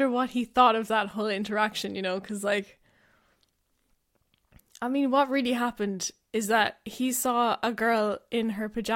what he thought of that whole interaction, you know, because, like, I mean, what really happened is that he saw a girl in her pajamas